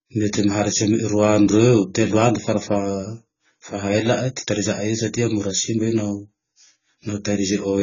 mety maharitse amy roa andro eo, telo andro fara faha elày ty itahirizaay aze satria mora simba naho tahirizao